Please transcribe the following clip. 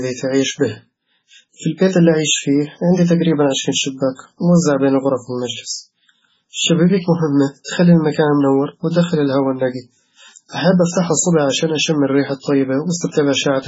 تعيش به؟ في البيت اللي أعيش فيه، عندي تقريبًا عشرين شباك، موزعة بين الغرف والمجلس الشبابيك مهمة، تخلّي المكان منور وتدخل الهواء النقي أحب أفتحها الصبح عشان أشم الريح الطيبة وأستمتع بأشعة